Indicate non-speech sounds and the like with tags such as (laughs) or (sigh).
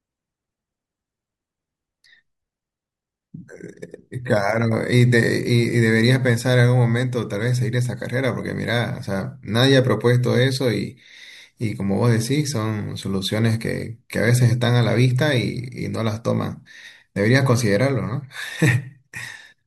Claro, y, te- y, y deberías pensar en algún momento tal vez seguir esa carrera, porque mira, o sea, nadie ha propuesto eso Y como vos decís, son soluciones que, que a veces están a la vista y, y no las toman. Deberías considerarlo, ¿no? (laughs)